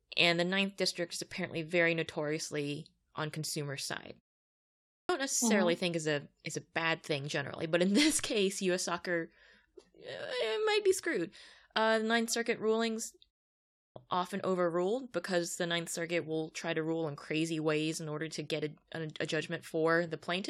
and the ninth district is apparently very notoriously on consumer side don't necessarily mm-hmm. think is a is a bad thing generally but in this case us soccer uh, might be screwed uh, the ninth circuit rulings often overruled because the ninth circuit will try to rule in crazy ways in order to get a, a, a judgment for the plaintiff